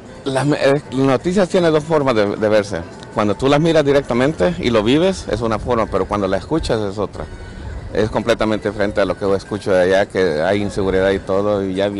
Las, eh, noticias tienen dos formas de, de, verse. Cuando tú las miras directamente y lo vives es una forma, pero cuando la escuchas es otra. Es completamente diferente a lo que yo escucho de allá, que hay inseguridad y todo, y ya